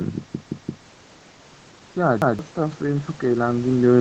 Ya Just Dance benim çok eğlendiğim bir oyun